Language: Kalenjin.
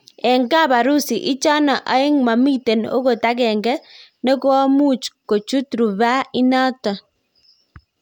Eng kaparusi ichano aeng mamiten okot agenge nekomuchkuchut rufaa inanito.